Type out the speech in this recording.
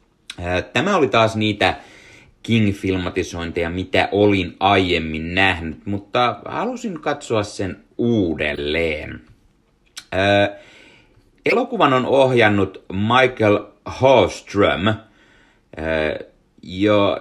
Tämä oli taas niitä King-filmatisointeja, mitä olin aiemmin nähnyt, mutta halusin katsoa sen uudelleen. elokuvan on ohjannut Michael Hallström,